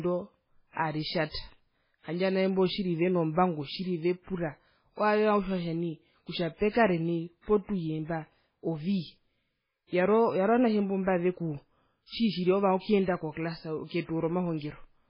indo aaritjata handje ovanatje oveni veno mbango tjiri vepura owo aavevanga okutjiwa kutja nai kutja pekare nai poo tuye mba ovii yari oo yari ovanatje mbavekuu tjiri tjiri oovanga okuyenda koklasa ketuwo romahongero,